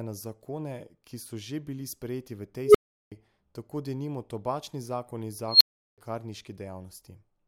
na zakone, ki so že bili sprejeti v tej tako denimo tobačni zakon in lekarniški dejavnosti.